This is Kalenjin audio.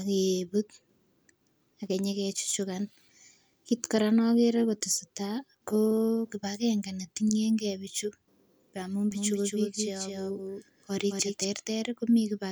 akee but akenyokechuchukan. Kit Koraa nokere kotesetai koo kipakenge netinyengee bichu ngamun bichu ko bik check korik cheterteri komii